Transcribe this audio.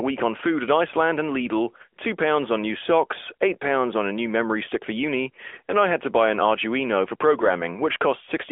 week on food at Iceland and Lidl, £2 on new socks, £8 on a new memory stick for uni, and I had to buy an Arduino for programming, which cost